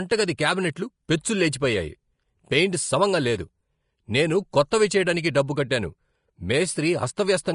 వంటగది క్యాబినెట్లు పెచ్చులు లేచిపోయాయి, పెయింట్ సమంగా లేదు. నేను కొత్తవి చెయ్యటానికి డబ్బు కట్టాను, మేస్త్రీ అస్తవ్యస్తంగా